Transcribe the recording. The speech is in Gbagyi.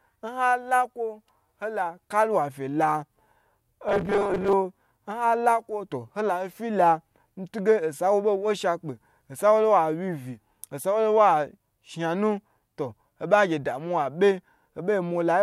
nha lakwuhola kaluwa be la hobe ho lo nha lakwo hola ofi la ntuge nwo bei wo shakpe nsa walo wa shna na ho ba gye damuwa kwoi be hogye mula